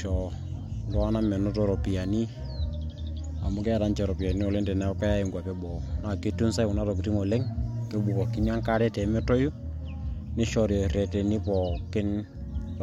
iltung'anak menoto iropiyiani amu keeta ninche iropiyiani oleng teneeku keyay inkuapi eboo naa kitunzay kuna tokitin oleng kebukokini enkare tee metoyu nishori irreteni pookin